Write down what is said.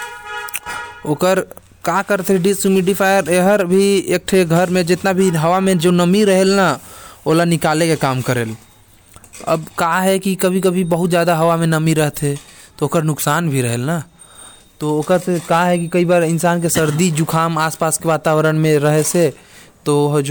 okay duct work के माध्यम से निकाल के घर के भीतरे नमी के स्तर ल नियंत्रित